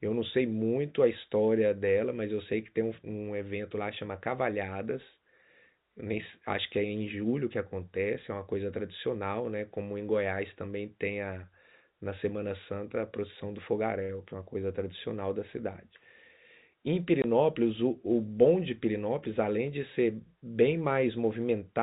Eu não sei muito a história dela, mas eu sei que tem um, um evento lá que chama Cavalhadas Nem s- acho que é em julho que acontece, é uma coisa tradicional, né? Como em Goiás também tem a, na Semana Santa a procissão do fogaréu, que é uma coisa tradicional da cidade. Em Pirinópolis, o, o bom de Pirinópolis, além de ser bem mais movimentada